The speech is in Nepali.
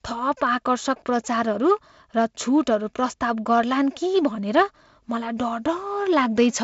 थप आकर्षक प्रचारहरू र छुटहरू प्रस्ताव गर्लान् कि भनेर मलाई डर डर लाग्दै छ।